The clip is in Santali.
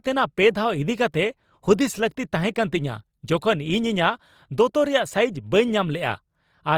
ᱞᱟᱦᱟᱛᱮᱱᱟᱜ ᱯᱮ ᱫᱷᱟᱣ ᱤᱫᱤ ᱠᱟᱛᱮᱜ ᱦᱩᱫᱤᱥ ᱞᱟᱹᱠᱛᱤ ᱛᱟᱦᱮᱸᱠᱟᱱ ᱛᱤᱧᱟᱹ ᱡᱚᱠᱷᱚᱱ ᱤᱧ ᱤᱧᱟᱹᱜ ᱫᱚᱛᱚ ᱨᱮᱭᱟᱜ ᱥᱟᱭᱤᱡᱽ ᱵᱟᱹᱧ ᱧᱟᱢ ᱞᱮᱜᱼᱟ ᱟᱨ